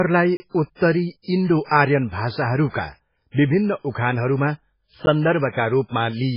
सहरलाई उत्तरी Indo Aryan भाषाहरूका विभिन्न उखानहरूमा सन्दर्भका रूपमा